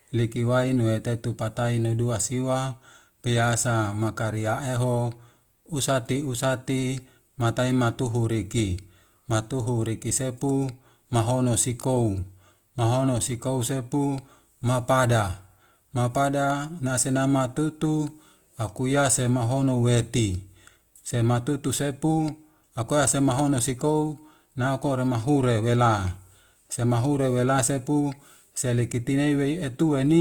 liki wai nawei tetu patai neduasiwa piasa mokariaeho usatti usatti matai matuhu riki matuhu rikisepu mahonosikou, mahonosikou seppu mapada. Mapada na senamatutu akuia semohonouweti. Sematutu seppu akoya semahona sikou na kora mahure wela, semahoure wela seppu seliketiweiedduwani